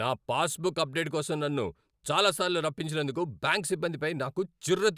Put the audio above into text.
నా passbook update కోసం నన్ను చాలాసార్లు రప్పించినందుకు బ్యాంక్ సిబ్బందిపై నాకు చిర్రెత్తుకొచ్చింది.